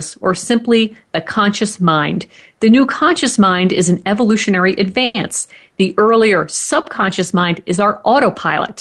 or simply the conscious mind the new conscious mind is an evolutionary advance the earlier subconscious mind is our autopilot